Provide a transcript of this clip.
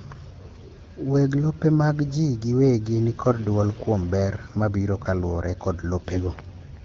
weg lope mag jii giwegi nikod duol kuom ber mabiro kaluwore kodlopego